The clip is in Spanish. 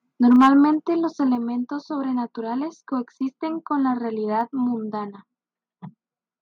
Normalmente los elementos sobrenaturales co-existen con la realidad mundana.